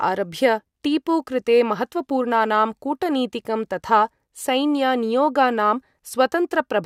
आरभ्य, टीपू कृते महत्त्वपूर्णानां कूटनीतिकं तथा सैन्यनियोगानां स्वतन्त्रप्रभारः